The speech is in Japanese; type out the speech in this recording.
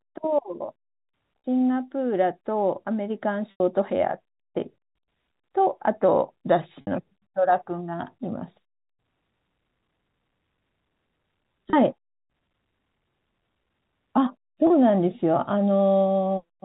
とシンガプーラとアメリカンショートヘアってと、あと、ダッシュのトラくんがいます。はい。あ、そうなんですよ。あの